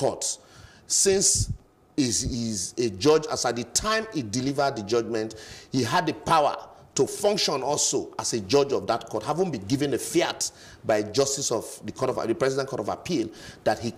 court, since is is a judge as at the time he delivered the judgment, he had the power to function also as a judge of that court, having been given a fiat by justice of the court of the president court of appeal that he